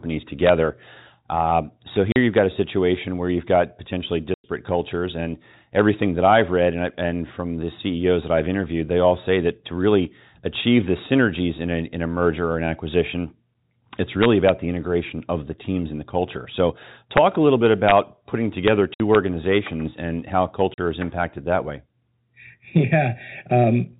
companies together. Uh, so here you've got a situation where you've got potentially disparate cultures, and everything that I've read and from the CEOs that I've interviewed, they all say that to really achieve the synergies in a merger or an acquisition, it's really about the integration of the teams and the culture. So talk a little bit about putting together two organizations and how culture is impacted that way. Yeah, um,